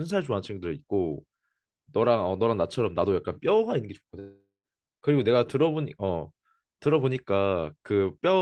순살 좋아하는 친구들 있고, 너랑, 어, 너랑 나처럼 나도 약간 뼈가 있는 게 좋거든? 그리고 내가 들어보니 어 들어보니까 그 뼈